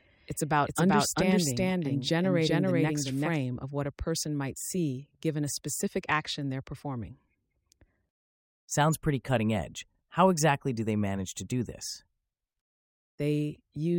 It's about understanding and generating the next frame of what a person might see given a specific action they're performing. Sounds pretty cutting edge. How exactly do they manage to do this? They use